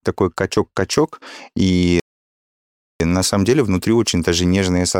такой качок-качок, и на самом деле внутри очень даже нежные